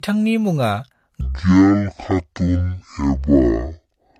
बिथांनि मुङा ग्याल खातून एबा